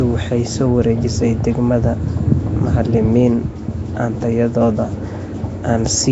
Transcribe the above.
waxay ka soo wareejisay degmada macalimiin aan tayadado an si